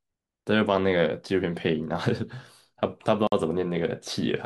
他就帮那个纪录片配音，然后他就 他他不知道怎么念那个企鹅，